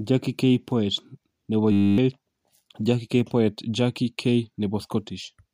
Jackie Kay poet nebo Jackykaypoet Jackie Kay nebo scottish